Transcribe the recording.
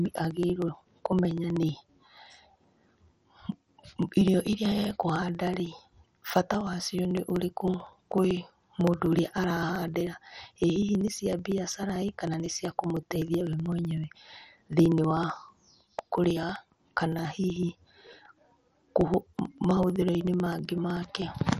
agĩrĩirwo kũmenya nĩ irio iria akũhandarĩ bata wacio nĩ ũrĩkũ kwĩ mũndũ ũrĩa arahandĩra. ĩ hihi nĩ cia biacara ĩ kana nĩciakũmũteithia we mwenyewe thĩinĩ wa kũrĩa kana hihi mahũthĩro-inĩ mangĩ make.